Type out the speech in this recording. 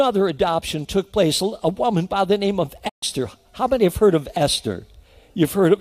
Another adoption took place, a woman by the name of Esther. How many have heard of Esther? You've heard of